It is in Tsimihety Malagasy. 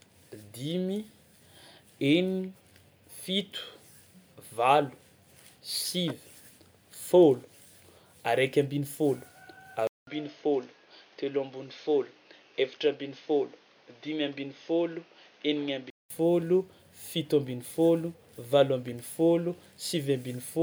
dimy, eniny, fito, valo, sivy, fôlo, araiky ambinifôlo, aroa ambinifôlo, telo ambinifôlo, efatra ambinifôlo, dimy ambinifôlo, enigna ambinifôlo, fito ambinifôlo, valo ambinifôlo, sivy ambinifôlo,